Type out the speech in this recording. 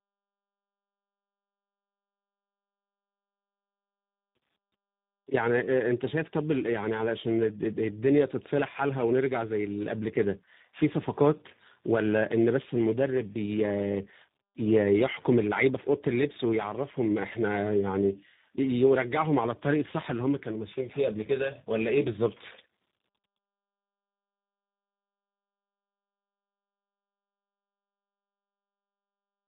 يعني آه، آه، انت شايف طب ال- يعني علشان الد- الد- الدنيا تتصلح حالها ونرجع زي اللي قبل كده في صفقات ولا ان بس المدرب ي- يحكم اللعيبه في اوضه اللبس ويعرفهم احنا يعني ي- يرجعهم على الطريق الصح اللي هم كانوا ماشيين فيه قبل كده ولا ايه بالظبط